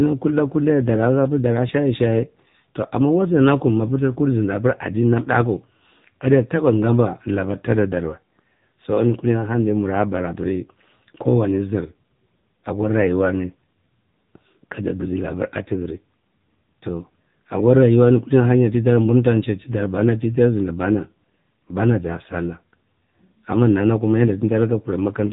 zinam kuldeh kuldeh yar darahah pir dara shaye shaye toh amma nakun mapir kur zar zindi adini darnam dakwu adi ah taba ngaba labar tadadar wa. So eni kulini hani de mura, bara appir kowane zir akwa rayuwar ni kaji gyizi labar atigir. Toh akwa rayuwa kulini-hani yarti tara burta chi ti tara zindi bana, banaa za sallah amma nana kuma namti tara kurai makaranta